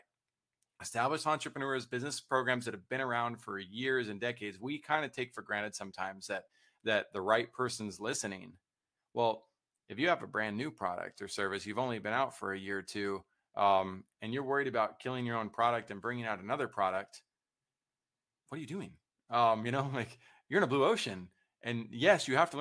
Established entrepreneurs, business programs that have been around for years and decades, we kind of take for granted sometimes that that the right person's listening. Well, if you have a brand new product or service, you've only been out for a year or two, um, and you're worried about killing your own product and bringing out another product, what are you doing? Um, you know, like you're in a blue ocean. And yes, you have to